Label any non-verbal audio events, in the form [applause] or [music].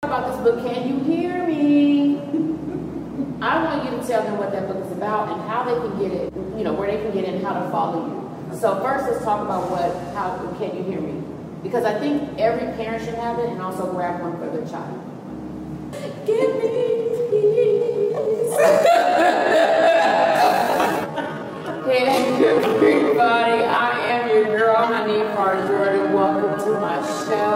about this book. Can you hear me? [laughs] I want you to tell them what that book is about and how they can get it, you know, where they can get it and how to follow you. So first let's talk about what, how, can you hear me? Because I think every parent should have it and also grab one for their child. Give me peace. [laughs] hey everybody, I am your girl, Honey Jordan. Welcome to my show.